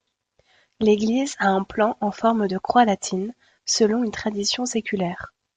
L'église a un plan en forme de croix latine, selon une tradition séculaire.